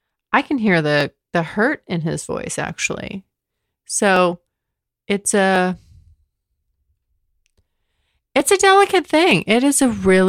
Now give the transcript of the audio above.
I can hear the the hurt in his voice actually. So it's a it's a delicate thing. It is a really